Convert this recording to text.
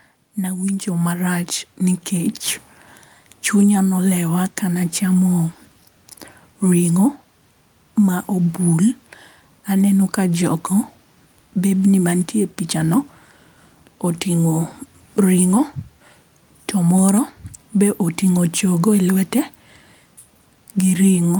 ne awinjo marach nikech chunya ne olewa, ka ne achamo ring'o ma obul, aneno ka jogo bebni gi ma ni e pichano oting'o ring'o to moro oting'o chogo e lwete gi ring'o